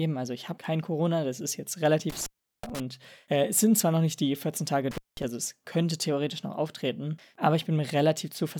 geben. Also ich habe kein Corona, das ist jetzt relativ und äh, es sind zwar noch nicht die 14 Tage also es könnte theoretisch noch auftreten, aber ich bin mir relativ